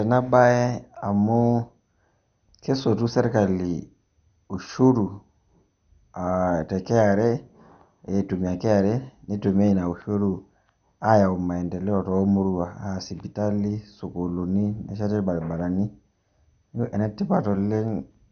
ena baye amu kesotu sirkali ushuru a te KRA egira aitumia KRA neyau nitumia ina ushuru ayau maendeleo to murua a sipitalini, sukuuliuni, nesheti irbarabarani, ene tipat oleng'